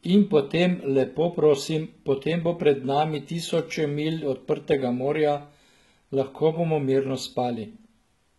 In potem, lepo prosim, potem bo pred nami tisoče milj odprtega morja, lahko bomo mirno spali.